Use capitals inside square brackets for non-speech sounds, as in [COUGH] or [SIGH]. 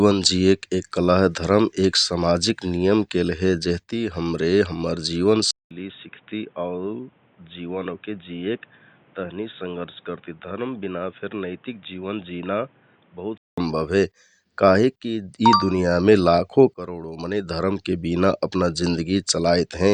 जिवन जियेक एक कला हे । धरम एक समाजिक नियम केल हे । जेहति हमरे हम्मर जिवनशैलि सिख्ति आउ जिवन ओहके जियेक तहनि संघर्ष करति । धरम बिना फेक नैतिक जिवन जिना बहुत सम्भव हे काहिकि यि [NOISE] दुनियाँमे लाखौं, करोडौं मनैं धरमके बिना अपना जिन्दगि चलाइत हें